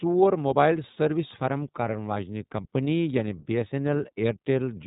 ژور mobile service فراہم کرن واجنہِ کمپٔنی یعنے B S N L, Airtel,